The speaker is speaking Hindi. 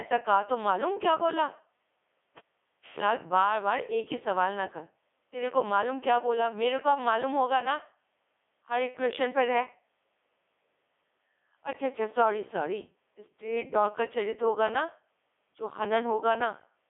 ऐसा कहा तो मालूम क्या बोला मुकुंदलाल बार बार एक ही सवाल ना कर तेरे को मालूम क्या बोला मेरे को अब मालूम होगा ना हर इक्वेशन पर रह अच्छा अच्छा सॉरी सॉरी स्ट्रीट डॉग का चरित्र होगा ना जो हनन होगा ना